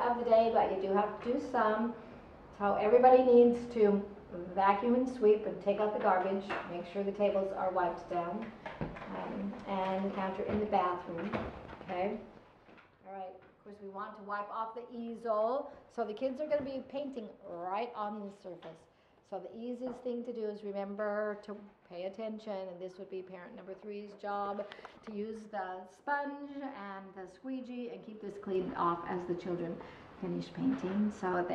of the day, but you do have to do some. So everybody needs to vacuum and sweep and take out the garbage, make sure the tables are wiped down, um, and counter in the bathroom, okay? All right, of course we want to wipe off the easel. So the kids are gonna be painting right on the surface. So the easiest thing to do is remember to pay attention, and this would be parent number three's job to use the sponge and the squeegee and keep this cleaned off as the children finish painting. So at the